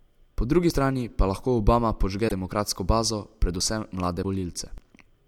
Po drugi strani pa lahko Obama podžge demokratsko bazo, predvsem mlade volivce.